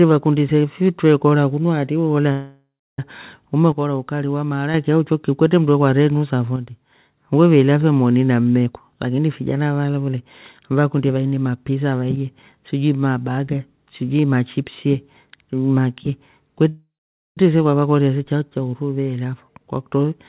ve kundi se fi twe kora kunu aatri we kolya umekora ukari wa maharaki choiki kwetre mndu kwaare nusa fo ndi weveelya fe moni na mmeku lakini fijana va le vakundi vai ni mapizza vaiye sijui mabaga sijui machipsi ni maki kwetre vevakolye se chao cha uruu veela fo, kwakutro